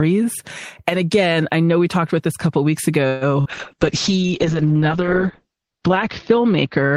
stories. And again, I know we talked about this a couple weeks ago, but he is another black filmmaker